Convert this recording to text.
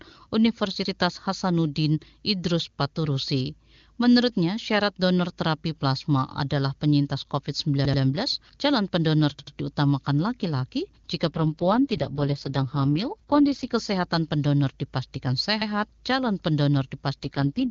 Universitas Hasanuddin Idrus Paturusi. Menurutnya, syarat donor terapi plasma adalah penyintas COVID-19, Calon pendonor diutamakan laki-laki, jika perempuan tidak boleh sedang hamil, kondisi kesehatan pendonor dipastikan sehat, calon pendonor dipastikan tidak